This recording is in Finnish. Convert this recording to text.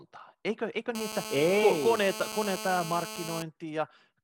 Eikö, eikö niin, että Ei. koneet, kone tämä markkinointi ja